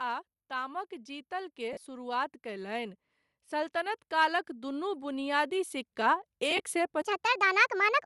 आ तामक जितल के शुरूआत कयलनि, सल्तनत कालक दूनू बुनियादी सिक्का, एक सए पचहत्तर दानाक मानक